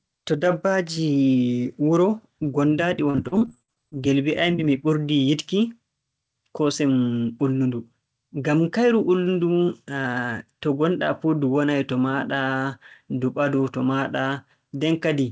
To dabbaaji wuro gonndaaɗi wonɗon, ngel mbi'ay-mi mi ɓurndi yiɗki koosen ullundu. Ngam kayru ullundu to gonɗaa fuu ndu wonay to maaɗa, ndu ɓadoo to maaɗa. Nden kadi